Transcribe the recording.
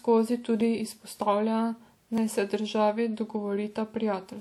tudi izpostavlja, naj se državi dogovorita prijateljsko.